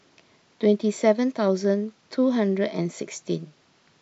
twenty seven thousand two hundred and sixteen